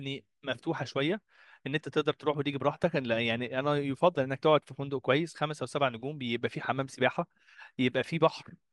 مفتوحه شويه ان انت تقدر تروح وتيجي براحتك لا يعني انا يفضل انك تقعد في فندق كويس خمسة او سبع نجوم بيبقى فيه حمام سباحه يبقى فيه بحر